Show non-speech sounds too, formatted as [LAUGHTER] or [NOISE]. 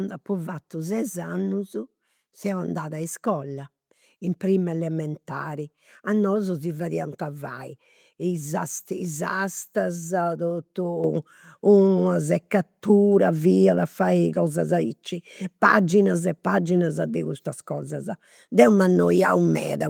apu fatu ses annus seu andada a iscola, in prima elementari. A nosu si fadiant fai is [HESITATION] is astas, totu, una secatura fiat a fai cosas aici. Paginas e paginas de custas cosas. Deu [UNINTELLIGIBLE] meda,